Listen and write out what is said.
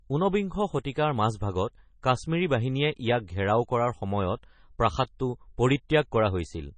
উনবিংশ শতিকাৰ মাজভাগত কাশ্মীৰী বাহিনীয়ে ইয়াক ঘেৰাও কৰাৰ সময়ত প্ৰাসাদটো পৰিত্যাগ কৰা হৈছিল।